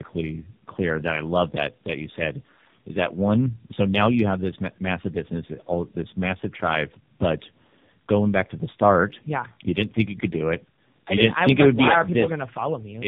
perfectly clear that I love that that you said is that one so now you have this ma- massive business all this massive tribe but going back to the start yeah you didn't think you could do it you I didn't, didn't I think it like, would why be why are people going to follow me like,